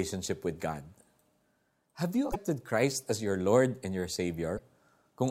relationship with God. Have you accepted Christ as your Lord and your Savior? Kung